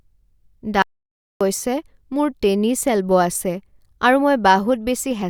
কৈছে মোৰ tennis elbow আছে আৰু মই বাহুত বেছি